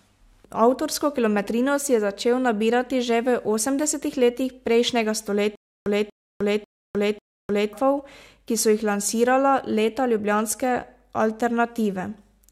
Avtorsko kilometrino si je začel nabirati že v osemdesetih letih prejšnjega stoletja fotografov, ki so jih lansirala leta ljubljanske alternative.